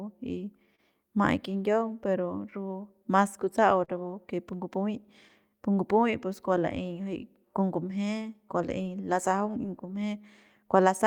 y ma'ai kinyiaung per rapu mas kutsa'au rapu que pu ngupuy pu ngupuy pus kua la'ey jay con ngumje kua la'ey lasajaung ngumje kua